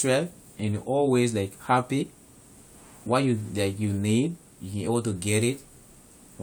stress and always like happy what you like you need you can able to get it